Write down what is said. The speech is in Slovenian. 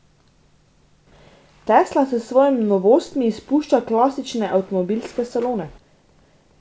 Tesla s svojimi novostmi izpušča klasične avtomobilske salone.